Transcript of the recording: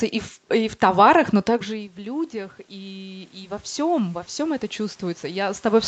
и в, и в товарах, но также и в людях, и, и во всем, во всем это чувствуется. Я с тобой